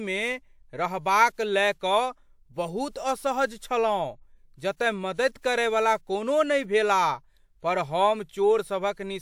रहबाक लय कऽ बहुत असहज छलहुँ जतय मदति करयवला कोनो नहि भेला पर हम चोरसभक